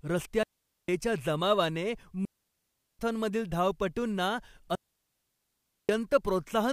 रस्त्याच्या कडेच्या जमावाने मॅरेथॉनमधील धावपटूंना रेषेपर्यंत प्रोत्साहन